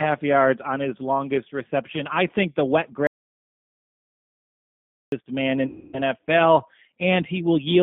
half yards on his longest reception. I think the wet grass fastest man in NFL, and he will yield